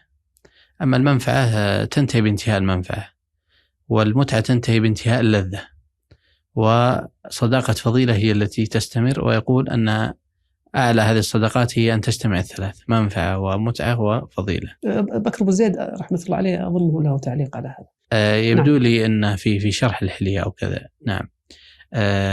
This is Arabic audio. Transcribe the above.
اما المنفعه آه، تنتهي بانتهاء المنفعه والمتعه تنتهي بانتهاء اللذه. وصداقه فضيله هي التي تستمر ويقول ان اعلى هذه الصداقات هي ان تجتمع الثلاث منفعه ومتعه وفضيله. أه، بكر ابو زيد رحمه الله عليه اظنه له تعليق على هذا. يبدو نعم. لي انه في في شرح الحليه او كذا نعم